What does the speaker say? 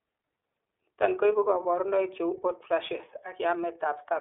niton koibu kaborunoik cheu hot flashes ak yamet ab